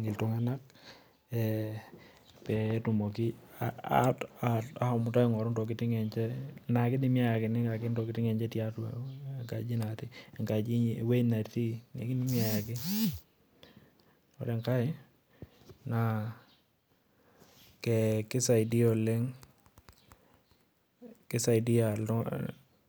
ltunganak e petumoki ashomoita aingoru ntokikini enye na kidim ashomo ayaki ntokitin enche tiatua enkaji ewueji natii ekindimi ayaki ,ore enkae na kisaidia oleng kisaidia oleng,